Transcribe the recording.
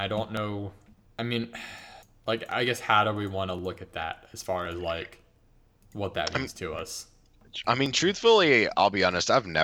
I don't know. I mean, like, I guess how do we want to look at that as far as like what that means I'm, to us? I mean, truthfully, I'll be honest. I've never